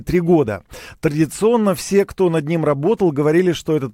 три года. Традиционно все, кто над ним работал, говорили, что этот